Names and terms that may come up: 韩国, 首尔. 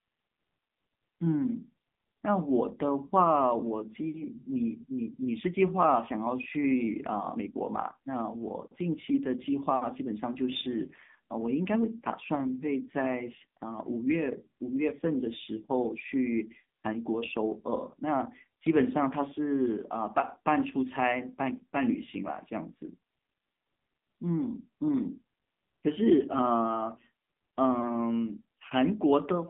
嗯。那我的话，我计你你你是计划想要去啊、美国嘛？那我近期的计划基本上就是，呃，我应该会打算会在啊五、月五月份的时候去韩国首尔。那基本上它是啊、半半出差半半旅行啦，这样子。嗯嗯。可是，呃，嗯，韩国的